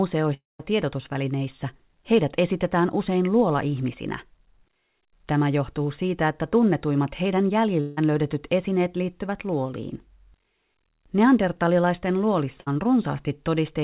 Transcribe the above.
museoissa tiedotusvälineissä, heidät esitetään usein luola-ihmisinä. Tämä johtuu siitä, että tunnetuimmat heidän jäljiltään löydetyt esineet liittyvät luoliin. Neandertalilaisten luolissa on runsaasti todisteita